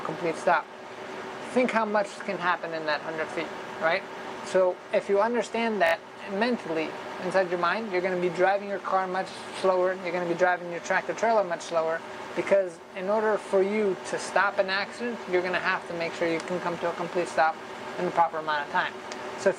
a complete stop. Think how much can happen in that 100 feet, right? So if you understand that mentally, inside your mind, you're going to be driving your car much slower, you're going to be driving your tractor trailer much slower, because in order for you to stop an accident, you're going to have to make sure you can come to a complete stop in the proper amount of time. So if